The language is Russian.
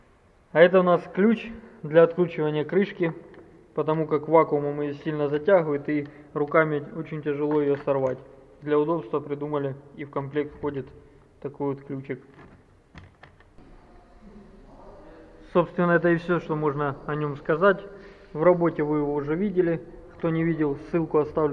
А это у нас ключ для откручивания крышки, потому как вакуумом ее сильно затягивает и руками очень тяжело ее сорвать. Для удобства придумали и в комплект входит такой вот ключик. Собственно, это и все, что можно о нем сказать. В работе вы его уже видели. Кто не видел, ссылку оставлю